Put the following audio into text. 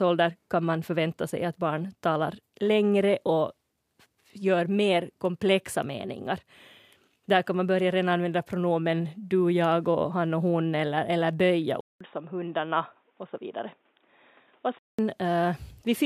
ålder kan man förvänta sig att barn talar längre och gör mer komplexa meningar. Där kan man börja redan använda pronomen du, jag och han och hon eller, eller böja ord som hundarna och så vidare. Och sen eh, vid